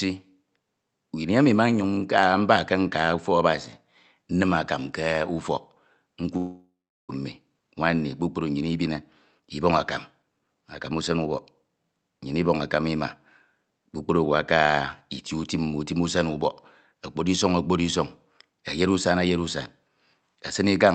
ini eni mmebakke nka ufọk Abasi nnin akam ke ufọk nkud mmi nwan nni kpukpru nnyin imine ibọñ akam usen ubọk, nnyin ibọñ akam una kpukpru owu aka utim utim mmo utim usen ubọk okpori isọñ. eyed usan eyed usan esin ikañ